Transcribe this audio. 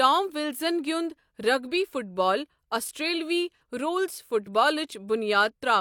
Tom Wilson گیُنٛد rugby football آسٹریلوی rules فٹ بالٕچ بنیاد تراونہٕ